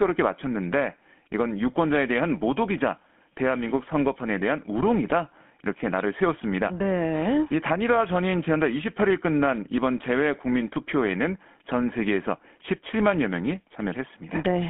어렵게 마쳤는데 이건 유권자에 대한 모독이자 대한민국 선거판에 대한 우롱이다. 이렇게 날을 세웠습니다. 네. 이 단일화 전인 지난달 28일 끝난 이번 재외 국민 투표에는 전 세계에서 17만여 명이 참여를 했습니다. 네.